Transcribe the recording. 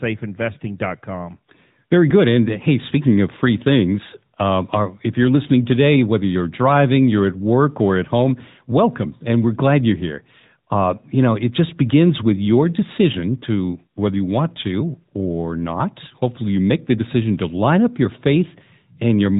BibleSafeInvesting.com. Very good. And hey, speaking of free things, um, if you're listening today, whether you're driving, you're at work, or at home, welcome, and we're glad you're here. Uh, you know, it just begins with your decision to whether you want to or not. Hopefully, you make the decision to line up your faith and your